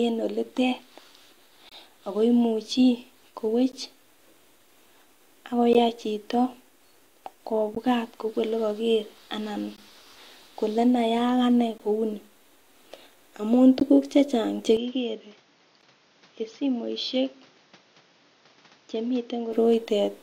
en olitet oko imuchi kowech akoyai chito kobwat ole kaiker anan kole nayai akane kou ni amun tukuk chechang' chekikere en simoishek chemiten koroitet